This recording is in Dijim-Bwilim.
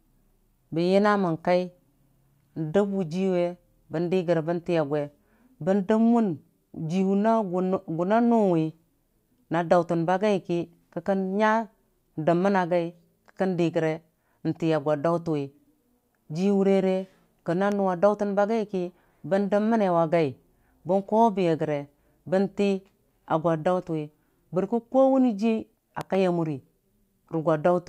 bon yina mon kai ndəm wudii we bon di gore bon tiya swe, bon dəm mon jii nagu bagʊ na nʊwi? na dautən bagai ki kikon nya dəmən na gai kikon diigore n'tiya go dautʊwe jii wʊrere ko namu adauton bagaiki bon dommanne wa gai bon kawe bwi gore bontii a go dautanwe bərki jii a kaya muro.